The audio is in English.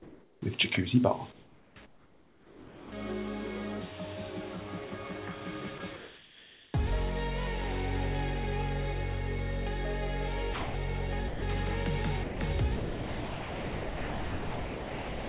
with jacuzzi bath.